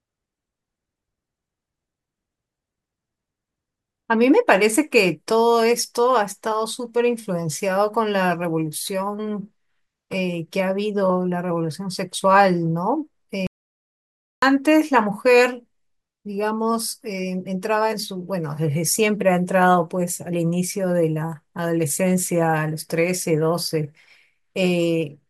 A mí me parece que todo esto ha estado súper influenciado con la revolución eh, que ha habido, la revolución sexual, ¿no? Eh, antes la mujer digamos, eh, entraba en su, bueno, desde siempre ha entrado pues al inicio de la adolescencia, a los 13 doce eh,